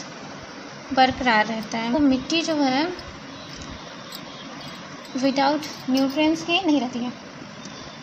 बरकरार रहता है मिट्टी जो है विदाउट न्यूट्रिएंट्स के नहीं रहती है